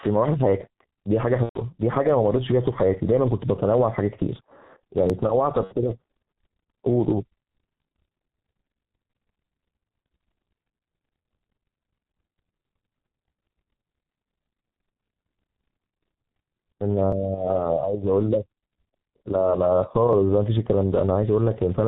مراحل حياتك دي حاجه حلوه دي حاجه ما مرتش بيها طول حياتي دايما كنت بتنوع في حاجات كتير يعني اتنوعت قبل كده في قول قول. انا عايز اقول لك لا لا خالص بقى مفيش الكلام ده انا عايز اقول لك ان سنه